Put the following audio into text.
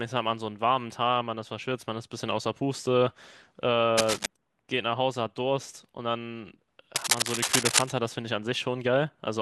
ich sag mal, an so einem warmen Tag, man ist verschwitzt, man ist ein bisschen außer Puste, äh, geht nach Hause, hat Durst und dann hat man so eine kühle Fanta, das finde ich an sich schon geil. Also